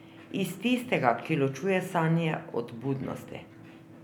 Iz tistega, ki ločuje sanje od budnosti.